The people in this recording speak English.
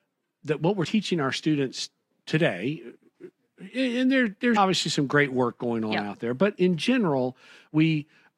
that what we're teaching our students today, and there there's obviously some great work going on yep. out there, but in general, we